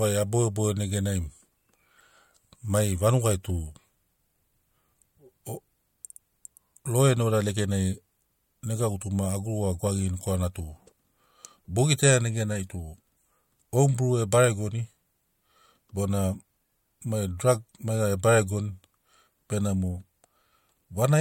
a bogeboge neganai mai vanuga tu lo en oda lekenai nega gutuma a guruga gwagigini korana tub o gitaiani neganai tu oum bru e baregoni bona mai drag e baregoni benamo vanagi